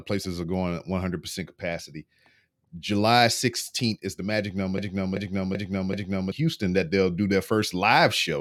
of places are going at 100% capacity. July 16th is the magic number. Houston that they'll do their first live show.